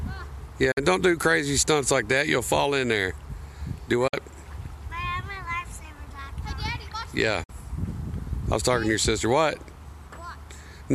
Yeah, and don't do crazy stunts like that. You'll fall in there. Do what? My, hey, Daddy, yeah. I was talking to your sister. What?